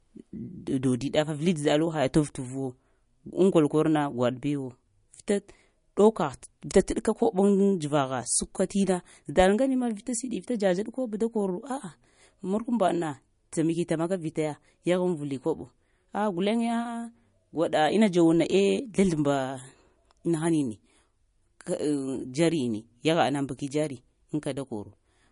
dodi dafa vli zɗlawo ha yaɗ tou uvwo ŋgol kor na gwaɗ bəwo vita ɗow kagh ts talka kaɓan dzvagha skwa tina ɗaŋganema vita sidi vita dza dzad koɓo da kar a'a miu kumba ɗna, tamakitaka vitaya ya hgunvli koɓoo a guley yə gwaɗa ina dzona aə zlə zlamba ina hanini kaaŋ dzariyeni yagha ana mbaki dzariyeni aŋka da koro